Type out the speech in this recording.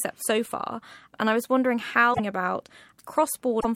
XCEPT so far. And I was wondering how about cross border